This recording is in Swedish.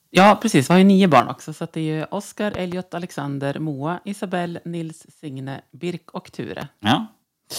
Ja, precis. Vi har ju nio barn också, så det är ju Oskar, Elliot, Alexander, Moa, Isabelle, Nils, Signe, Birk och Ture. Ja.